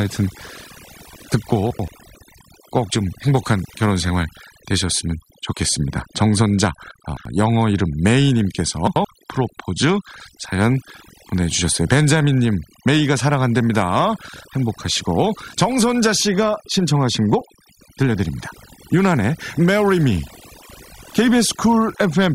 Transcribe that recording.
하여튼 듣고 꼭 좀 행복한 결혼 생활 되셨으면 좋겠습니다. 정선자, 아, 영어 이름 메이님께서 프로포즈 사연 보내주셨어요. 벤자민님, 메이가 사랑한답니다. 행복하시고. 정선자 씨가 신청하신 곡 들려드립니다. 유난의 Marry m KBS 쿨 FM